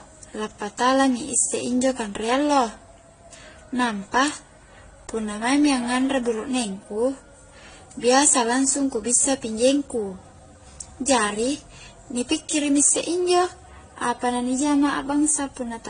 la patala mi isse injo kanre allo nampa punna maing mi anganre burukneng ku biasa langsung ku bissa pinjengku jari ni pikkiri mi isse injo apa na ni jama akbangsa punna